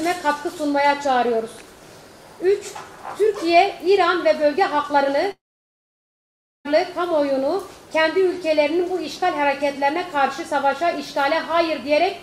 katkı sunmaya çağırıyoruz. 3. Türkiye, İran ve bölge haklarını duyarlı kamuoyunu kendi ülkelerinin bu işgal hareketlerine karşı savaşa, işgale hayır diyerek